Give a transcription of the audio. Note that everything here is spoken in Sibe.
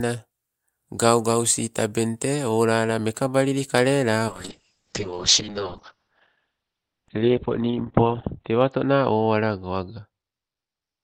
gaugausi tabeng tee o lela meka bailli kelelawai tewo osinoka, lepo nimpo tewatona owalego aga.